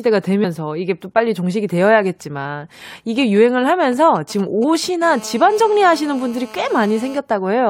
시대가 되면서 이게 또 빨리 종식이 되어야겠지만 이게 유행을 하면서 지금 옷이나 집안 정리하시는 분들이 꽤 많이 생겼다고